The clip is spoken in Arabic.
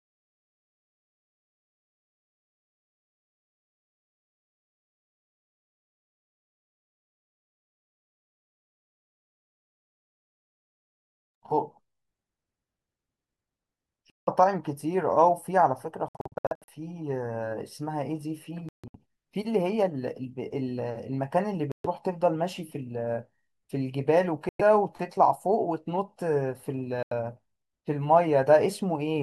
في مطاعم كتير اه وفي على فكرة خد بالك في آه، اسمها ايه دي في في اللي هي ال- ال- ال- المكان اللي بتروح تفضل ماشي في ال- في الجبال وكده وتطلع فوق وتنط آه، في ال- في المية ده اسمه ايه